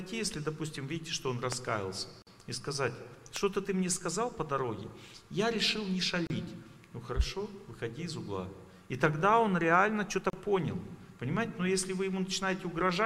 если, допустим, видите, что он раскаялся, и сказать, что-то ты мне сказал по дороге, я решил не шалить. Ну хорошо, выходи из угла. И тогда он реально что-то понял. Понимаете? Но если вы ему начинаете угрожать,